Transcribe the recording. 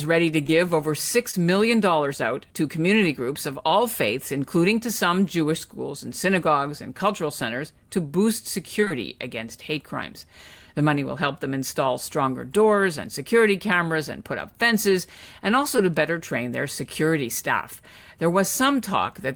ready to give over $6 million out to community groups of all faiths, including to some Jewish schools and synagogues and cultural centers, to boost security against hate crimes. The money will help them install stronger doors and security cameras and put up fences, and also to better train their security staff. There was some talk that